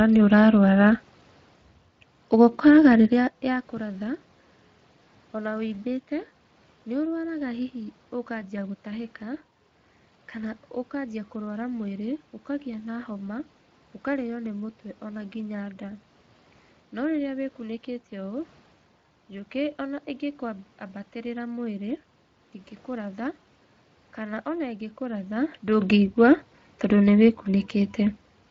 nĩ ũrarwara ũkoraga rĩrĩa yakũratha ona wĩimbĩte nĩ ũrwaraga hihi ũkanjia gũtahĩka kana ũkanjia kũrwara mũĩrĩ ũkagĩa na homa, ũkarĩo nĩ mũtwe ona nginya ndaa. No rĩrĩa wĩkunĩkĩte ũũ njũkĩ ona ĩngĩngwabatĩrĩra mwĩrĩ ndĩngĩkũratha kana ona ĩngĩkũratha ndũngĩugua tondũ nĩ wĩkunĩkĩte.